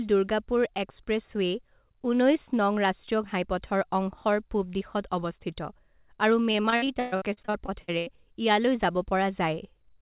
Durgapur expressway ঊনৈছ নং ৰাষ্ট্ৰীয় ঘাইপথৰ অংশৰ পূব দিশত অৱস্থিত আৰু মেমাৰী-তাৰকেশ্বৰ পথেৰে ইয়ালৈ যাব পৰা যায়।